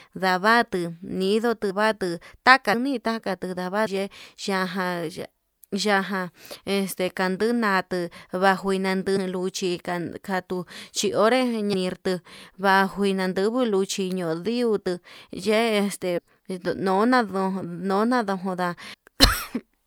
ndavatu nidutu ndavatu takatuni takatudavatu ye'e, ñajan yajan este kanduu natuu bajun nandunguu luchi ka katu xhionré nañirtuu bajuu ndadungu luchi ñuu ndiutu ye'e este ndona ndón ndona ndoda ajan